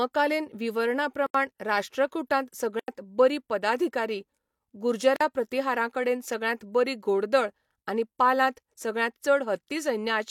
समकालीन विवरणाप्रमाण राष्ट्रकूटांत सगळ्यांत बरी पदाधिकारी, गुर्जरा प्रतिहारांकडेन सगळ्यांत बरी घोडदळ आनी पालांत सगळ्यांत चड हत्ती सैन्य आशिल्लें.